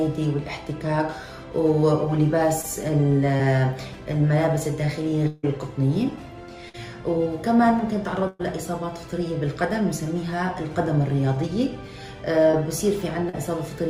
والاحتكاك ولباس الملابس الداخليه القطنيه وكمان ممكن تعرضوا لاصابات فطريه بالقدم بنسميها القدم الرياضيه آه، بصير في عنا اصابه فطريه